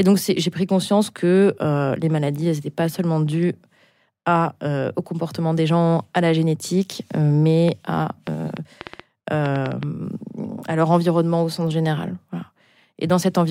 donc j'ai pris conscience que les maladies, elles n'étaient pas seulement dues à, au comportement des gens, à la génétique, mais à, à leur environnement au sens général. Et dans cet